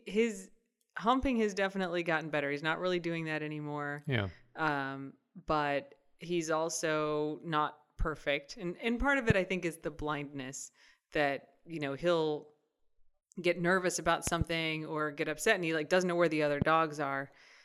his humping has definitely gotten better. He's not really doing that anymore. Yeah. Um, but he's also not perfect, and and part of it I think is the blindness that you know he'll get nervous about something or get upset, and he like doesn't know where the other dogs are.